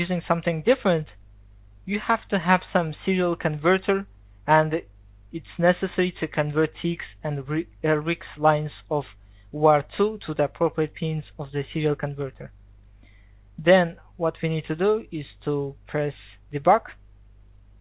using something different, you have to have some serial converter and it's necessary to convert TX and RX uh, lines of UART2 to the appropriate pins of the serial converter. Then what we need to do is to press debug